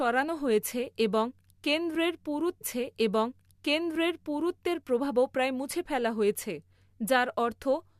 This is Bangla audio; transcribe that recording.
সরানো হয়েছে এবং কেন্দ্রের পুরুত্বের প্রভাবও প্রায় মুছে ফেলা হয়েছে, যার অর্থ